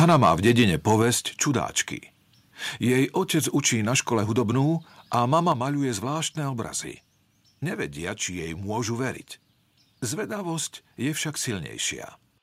Hana má v dedine povesť čudáčky. Jej otec učí na škole hudobnú a mama maľuje zvláštne obrazy. Nevedia, či jej môžu veriť. Zvedavosť je však silnejšia.